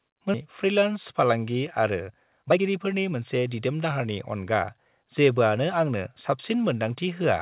Freelance फालांगि आरो बायगिरिफोरनि मोनसे दिदोम दाहारनि अनगा जेबोआनो आंनो साबसिन मोन्दांथि होआ।